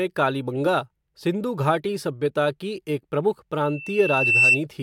में कालीबंगा, सिंधु घाटी सभ्यता की एक प्रमुख प्रांतीय राजधानी